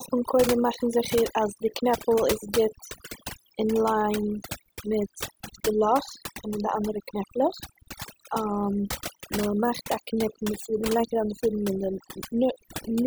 מען קודם מאכן זיכער אז די קנעפל איז גוט אין ליין מיט די אנדערע קנעפלעך, מען מאכט א קניפ אין די פאדים, מען לייגט אריין די פאדים אין די נא-